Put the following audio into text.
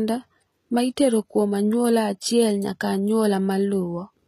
ma itero kuom anyuola achiel nyaka anyuola maluwo.